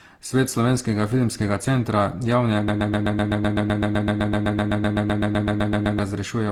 Svet Slovenskega filmskega centra, javne agencije razrešuje